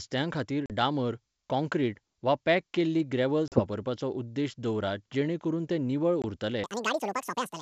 रस्त्यां खातीर डांबर, काँक्रीट, वा पॅक केल्ली ग्रेव्हल वापरपाचो उद्देश दवरात जेणे करून ते निवळ उरतले आनी गाडी चलोवपाक सोंपे आसतले.